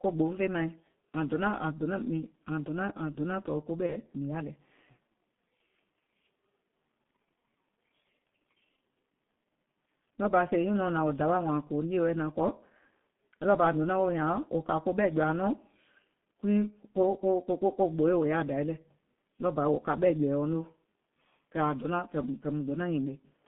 ko gboo fèemàiŋ, àŋ donàŋ àŋ donȧŋ àŋ donȧŋ tɔ̀ɔ̀ koɓɛ̀i mìŋ yaȧ lɛ. Ɗɔɔ bȧ sèè nyùnɔ̀ɔŋ hnàŋ dawa wààŋ kòò nie wɛɛ̀ naŋ kɔ̀, ɗɔɔ bà àŋ donàŋ woò wààŋ wò kà ɓɛ̀ jɔ̀ȧuŋ nɔɔ̀ŋ kuii ko gbooì wò yaà dai lɛ̀, ɗɔɔ bȧ wò kà ɓɛ̀ jɔ̀ɛ̀uŋ noo, kɛ̀ àŋ donàŋ kɛ̀ùm kɛ̀ùm donàŋ nyìmè.